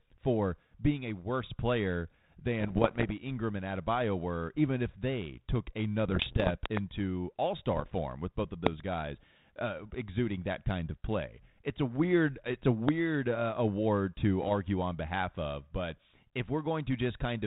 for being a worse player than what maybe Ingram and Adebayo were, even if they took another step into all star form with both of those guys uh, exuding that kind of play. It's a weird, it's a weird uh, award to argue on behalf of, but if we're going to just kind